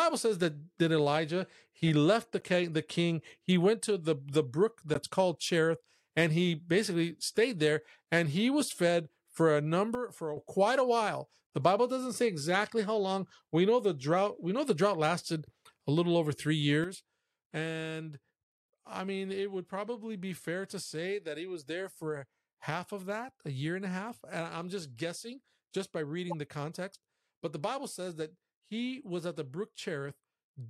Bible says that, that Elijah, he left the king, the king, he went to the, the brook that's called Cherith, and he basically stayed there, and he was fed for a number, for quite a while. The Bible doesn't say exactly how long. We know the drought. We know the drought lasted a little over three years, and I mean, it would probably be fair to say that he was there for half of that, a year and a half. And I'm just guessing just by reading the context. But the Bible says that he was at the brook Cherith